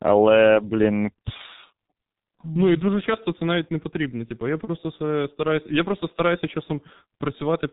Але, ну блін. Ну і дуже часто це навіть не потрібно. Типу, я просто стараюся. Я просто стараюся часом працювати по